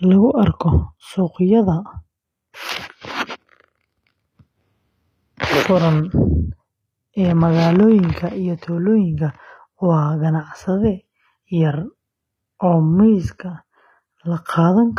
lagu arko suuqyada furan ee magaalooyinka iyo tuulooyinka, waa ganacsade yar oo miiska la qaadan